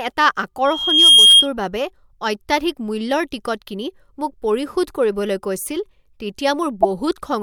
এটা আকৰ্ষণীয় বস্তুৰ বাবে অত্যাধিক মূল্যৰ টিকট কিনি মোক পৰিশোধ কৰিবলৈ কৈছিল তেতিয়া মোৰ বহুত খং